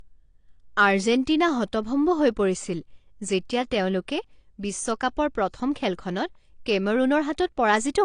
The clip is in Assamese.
আৰ্জেণ্টিনা হতভম্ভ হৈ পৰিছিল যেতিয়া তেওঁলোকে বিশ্বকাপৰ প্ৰথম খেলখনত কেমৰুনৰ হাতত পৰাজিত